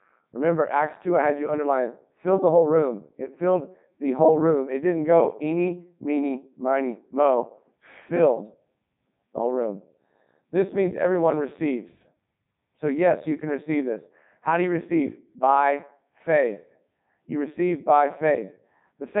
Remember, Acts 2, I had you underline, filled the whole room. It filled the whole room. It didn't go any, meeny, miny, mo, filled the whole room. This means everyone receives. So, yes, you can receive this. How do you receive? By faith. You receive by faith. The same